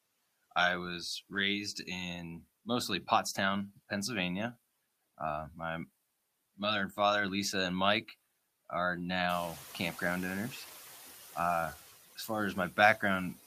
I was raised in mostly Pottstown, Pennsylvania. Uh, my mother and father, Lisa and Mike, are now campground owners. Uh, as far as my background